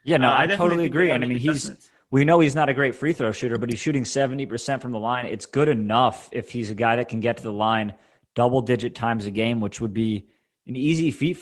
yeah, no, uh, I, I totally agree. And I mean, he's we know he's not a great free throw shooter, but he's shooting 70% from the line. It's good enough if he's a guy that can get to the line double digit times a game, which would be an easy feat for